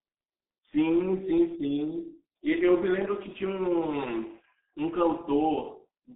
Sim, sim, sim. E eu me lembro que tinha um, um cantor